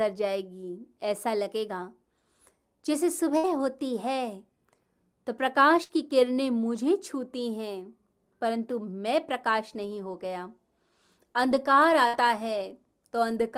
जाएगी ऐसा लगेगा जैसे सुबह होती है तो प्रकाश की किरणें मुझे छूती हैं परंतु मैं प्रकाश नहीं हो गया अंधकार आता है तो अंधकार